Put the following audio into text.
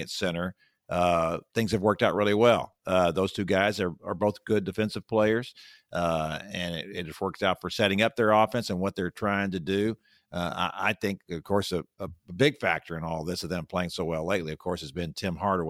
at center, uh, things have worked out really well. Uh, those two guys are, are both good defensive players, uh, and it, it worked out for setting up their offense and what they're trying to do uh, I, I, think, of course, a, a, big factor in all this of them playing so well lately, of course, has been Tim Hardaway